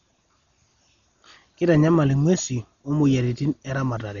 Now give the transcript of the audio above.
keitanyamal ing'wesi oo moyiaritin eramatare